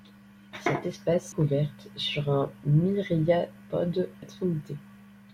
Cette espèce découverte sur un myriapode Trinité.